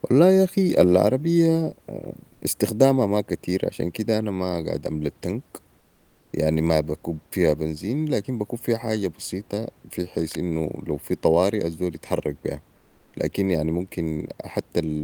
والله ياخ العربية استخدامها ما كتير عشان كده أنا مافعد املي التنك يعني ما بكب فيها بنزين لكن بكب فيها حاجه بسيطه بحيث انو لو في طواري الزول يتحرك بيهالكن يعني ممكن حتي